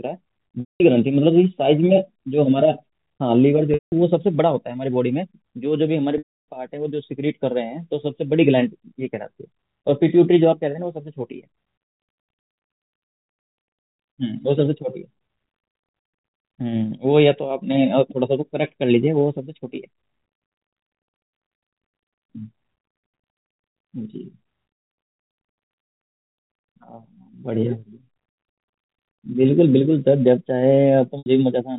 रहा है ग्रंथि मतलब इस साइज में जो हमारा हाँ लीवर जो वो सबसे बड़ा होता है हमारी बॉडी में जो जो भी हमारी पार्ट है वो जो सिक्रीट कर रहे हैं तो सबसे बड़ी ग्लैंड ये कहलाती है और पिट्यूटरी जो आप कह रहे हैं ना वो सबसे छोटी है हम्म, वो सबसे छोटी है हम्म वो या तो आपने अ, थोड़ा सा तो करेक्ट कर लीजिए वो सबसे छोटी है जी हाँ, बढ़िया बढ़िया। बिल्कुल बिल्कुल सर जब चाहे अब तो मुझे भी मजा सा आने